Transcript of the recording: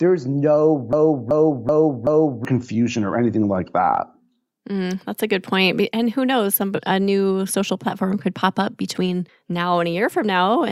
there's no confusion or anything like that. Mm, that's a good point. And who knows, some a new social platform could pop up between now and a year from now, and